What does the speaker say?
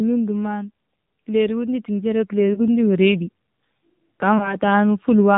lolin dumnan kileerigin ti tiŋserka, kileerigin ti windriiti, kamaa taanu ful